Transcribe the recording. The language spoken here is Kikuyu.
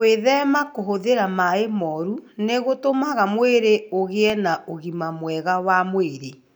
Gwĩthema kũhũthĩra maĩ moru nĩ gũtũmaga mwĩrĩ ũgĩe na ũgima mwega wa mwĩrĩ.